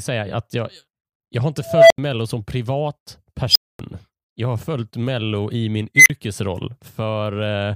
säga att jag, jag har inte Mello som privat person. Jag har följt Mello i min yrkesroll för eh,